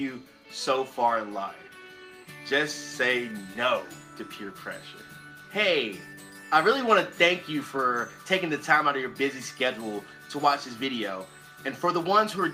you so far in life. Just say no to peer pressure. Hey, I really want to thank you for taking the time out of your busy schedule to watch this video. And for the ones who are